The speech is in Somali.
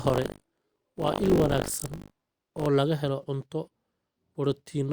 hore, waa il wanaagsan oo laga helo cunto borotiinno